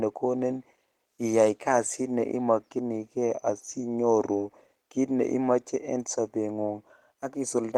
nekonin iyai kasit neimokinigee asinyoru kit neimoche en sobenywan ak isuldaen